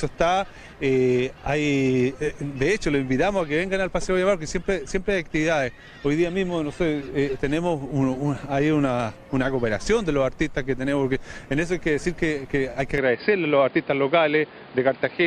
está, eh, hay, eh, de hecho, lo invitamos a que vengan al Paseo de que siempre, siempre hay actividades. Hoy día mismo nosotros tenemos hay una, cooperación de los artistas que tenemos, porque en eso hay que decir que, hay que agradecerle a los artistas locales de Cartagena,